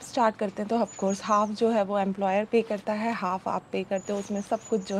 start करते हैं तो ऑफकोर्स हाफ़ जो है वो एम्प्लॉयर पे करता है हाफ़ आप आप पे करते हो उसमें सब कुछ जो